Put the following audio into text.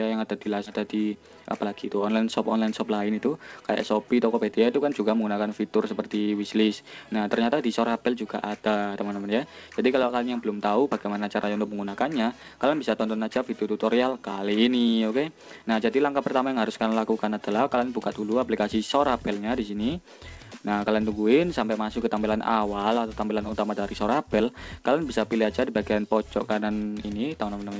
ya yang ada di Lazada, ada di apalagi itu online shop online shop lain itu kayak Shopee, Tokopedia itu kan juga menggunakan fitur seperti wishlist. Nah, ternyata di Sorabel juga ada, teman-teman ya. Jadi kalau kalian yang belum tahu bagaimana cara untuk menggunakannya, kalian bisa tonton aja video tutorial kali ini, oke. Okay? Nah, jadi langkah pertama yang harus kalian lakukan adalah kalian buka dulu aplikasi Sorabelnya di sini. Nah, kalian tungguin sampai masuk ke tampilan awal atau tampilan utama dari Sorabel. Kalian bisa pilih aja di bagian pojok kanan ini, teman-teman